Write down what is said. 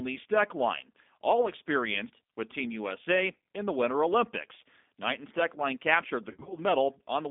Lee Stecklein, all experienced with Team USA in the Winter Olympics. Knight and Stecklein captured the gold medal on the